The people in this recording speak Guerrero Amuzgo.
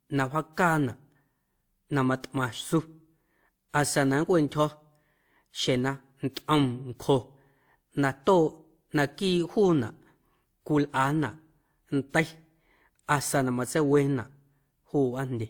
na wjaacaanaꞌ na matꞌmaⁿ su hasa na nncweꞌntyjo̱ xjeⁿ na ntꞌom ncjo na tooꞌ naquiiꞌ juunaꞌ cwilꞌanaꞌ ndei hasa na matseiwenaꞌ juu wꞌaajndye.